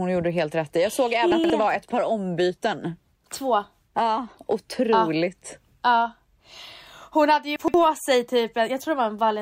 gjorde helt rätt i. Jag såg helt... även att det var ett par ombyten. Två. Ja, otroligt. Ja. Hon hade ju på sig typ, en, jag tror det var en